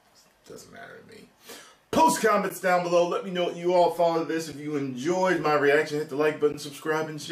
it doesn't matter to me. Post comments down below. Let me know what you all thought of this. If you enjoyed my reaction, hit the like button, subscribe, and